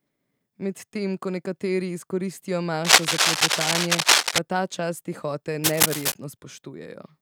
Medtem ko nekateri izkoristijo mašo za klepetanje, pa ta čas tihote neverjetno spoštujejo.